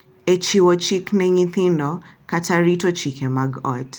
E chiwo chik ne nyithindo kata rito chike mag ot.